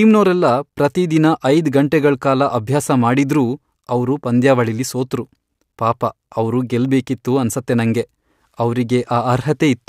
ಟೀಮ್ನೋರೆಲ್ಲ ಪ್ರತಿದಿನ ಐದ್ ಗಂಟೆಗಳ್ ಕಾಲ ಅಭ್ಯಾಸ ಮಾಡಿದ್ರೂ ಅವ್ರು ಪಂದ್ಯಾವಳಿಲಿ ಸೋತ್ರು. ಪಾಪ ಅವ್ರು ಗೆಲ್ಬೇಕಿತ್ತು ಅನ್ಸತ್ತೆ ನಂಗೆ. ಅವ್ರಿಗೆ ಆ ಅರ್ಹತೆ ಇತ್ತು.